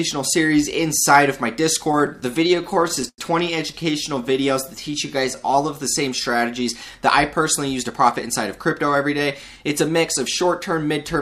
series inside of my Discord. The video course is 20 educational videos that teach you guys all of the same strategies that I personally use to profit inside of crypto every day. It's a mix of short-term, mid-term,